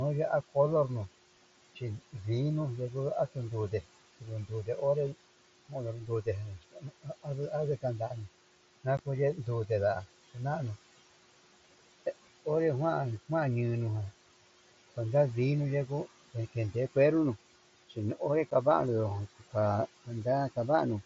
konrono chindinu yenguo atuu ndude tindun ndute onré, onde nute chi a adekanda, nakuye ndute nda'a kunanu onre kuan kuanu ñayunu kuenta vike yeko'o, endente kueru nuu xhi onre kava'a ndendo nduka kuenta kavanuu